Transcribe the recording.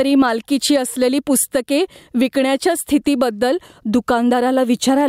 तरी मालकीची असलेली पुस्तके विकण्याच्या स्थितीबद्दल दुकानदाराला विचारायला